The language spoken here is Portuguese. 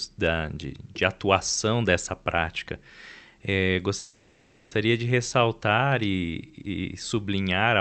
da, de, de atuação dessa prática. É, gostaria de ressaltar e, e, sublinhar